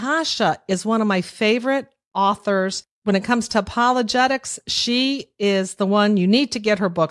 Natasha is one of my favorite authors when it comes to apologetics, she is the one you need to get her books.